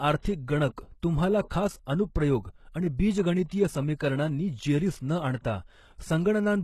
आर्थिक गणक तुम्हाला खास अनुप्रयोग आणि बीजगणितीय समीकरणांनी जेरीस न आणता, संगणनांद्वारे